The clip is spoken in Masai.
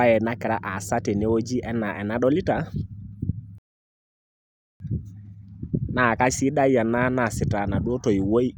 nakira aasa tenewueji enaa enadolita, na kasidai ena naasita enaduo toiwuoi